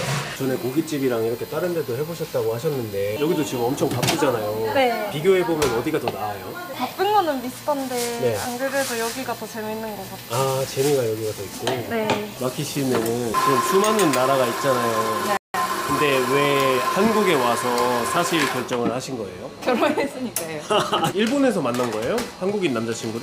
전에 고깃집이랑 이렇게 다른 데도 해보셨다고 하셨는데 여기도 지금 엄청 바쁘잖아요. 네. 비교해보면 어디가 더 나아요? 바쁜 거는 비슷한데 네. 안 그래도 여기가 더 재밌는 것 같아요. 아 재미가 여기가 더 있고 네. 마키시면은 지금 수많은 나라가 있잖아요. 네. 근데 왜 한국에 와서 사실 결정을 하신 거예요? 결혼했으니까요. 일본에서 만난 거예요? 한국인 남자친구를?